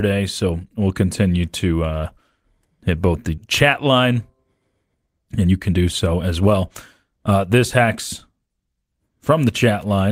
so we'll continue to uh, hit both the chat line, and you can do so as well. Uh, this hacks from the chat line.